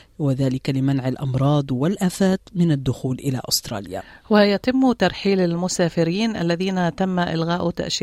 وذلك لمنع الأمراض والآفات من الدخول إلى أستراليا ويتم ترحيل المسافرين الذين تم إلغاء